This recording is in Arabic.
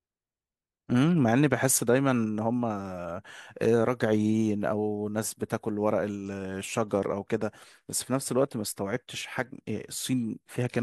مم، مع اني بحس دايما ان هم رجعيين او ناس بتاكل ورق ال- الشجر او كده بس في نفس الوقت ما استوعبتش حجم إيه، الصين فيها كام